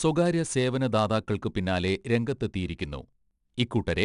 സ്വകാര്യ സേവന ദാതാക്കൾക്കു പിന്നാലെ രംഗത്തെത്തിയിരിക്കുന്നു ഇക്കൂട്ടരെ